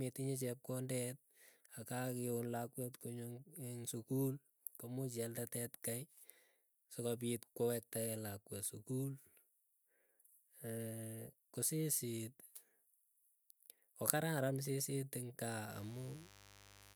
kemetinye chepkondet, akakeon lakwet konyo eng sukul komuuch ialde teet kai, sokopiit kowektakei lakwet sukul. ko seset, ko kararan seset ing gaa amuu